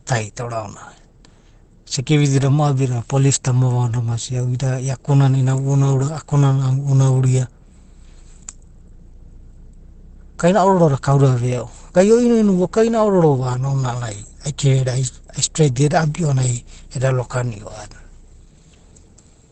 tait. oragaona va, sikiriti da ama abida a’anana polise da ama vaonida ia kona i’inana vu onaura, da kona a’anana vu onara. Kaina ororo da kauda veo. Gn ema kaina ororo. onina a’anana ai kerere, ai streit eda abio a’anana ai eda lokanio o a’adina.